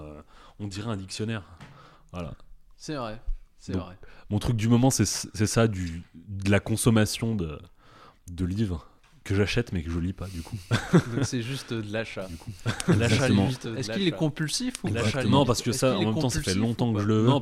on dirait, un dictionnaire. Voilà. C'est vrai. C'est vrai. Mon truc du moment, c'est ça, du, de la consommation de, de livres que j'achète mais que je lis pas du coup. Donc c'est juste de l'achat. Est-ce qu'il est compulsif ou pas Non, parce que ça, en même temps, ça fait longtemps que je le veux.